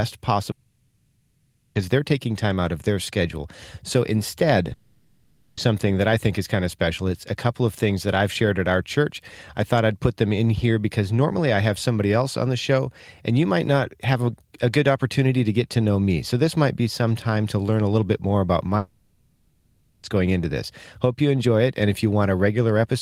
best possible because they're taking time out of their schedule. So instead, something that I think is kind of special. It's a couple of things that I've shared at our church. I thought I'd put them in here because normally I have somebody else on the show and you might not have a, a good opportunity to get to know me. So this might be some time to learn a little bit more about my going into this. Hope you enjoy it. And if you want a regular